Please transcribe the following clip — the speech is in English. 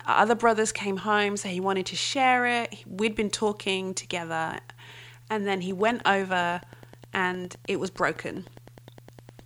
other brothers came home, so he wanted to share it. We'd been talking together, and then he went over and it was broken.